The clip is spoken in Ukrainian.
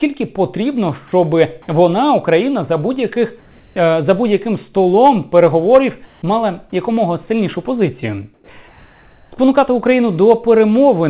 скільки потрібно, щоб вона, Україна, за будь-яких е, за будь-яким столом переговорів мала якомога сильнішу позицію. Спонукати Україну до перемовин